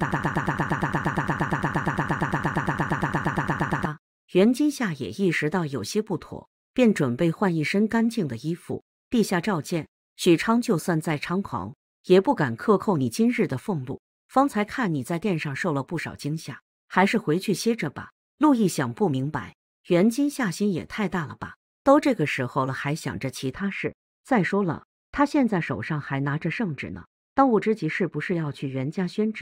他。袁金夏也意识到有些不妥，便准备换一身干净的衣服。陛下召见，许昌就算再猖狂，也不敢克扣你今日的俸禄。方才看你在殿上受了不少惊吓，还是回去歇着吧。陆毅想不明白，袁金夏心也太大了吧？都这个时候了，还想着其他事。再说了，他现在手上还拿着圣旨呢，当务之急是不是要去袁家宣旨